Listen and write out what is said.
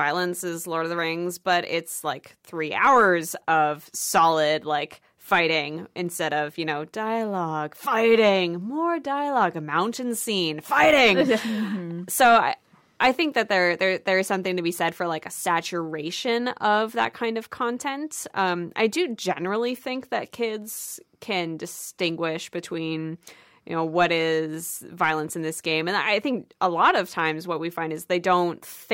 violence as lord of the rings but it's like three hours of solid like fighting instead of you know dialogue fighting more dialogue a mountain scene fighting so I, I think that there there there is something to be said for like a saturation of that kind of content. Um, I do generally think that kids can distinguish between you know what is violence in this game and i think a lot of times what we find is they don't